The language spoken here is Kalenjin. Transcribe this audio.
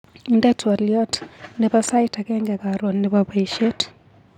Indee twaliot nebo sait agenge karon nebo baishet.